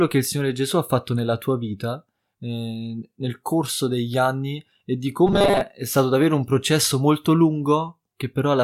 che il Signore Gesù ha fatto nella tua vita eh, nel corso degli anni e di come è stato davvero un processo molto lungo che però alla